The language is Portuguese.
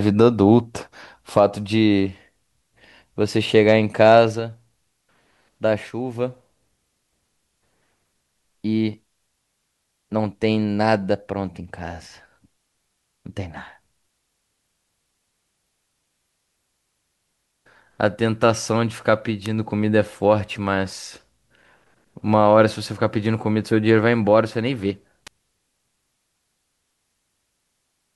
vida adulta. O fato de você chegar em casa da chuva e não tem nada pronto em casa. Não tem nada. A tentação de ficar pedindo comida é forte, mas. Uma hora, se você ficar pedindo comida, seu dinheiro vai embora, você nem vê.